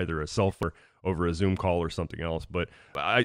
either a cell phone or over a Zoom call or something else but I,